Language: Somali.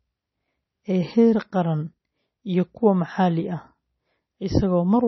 ee heer qaran iyo kuwa maxalli ah, isagoo mar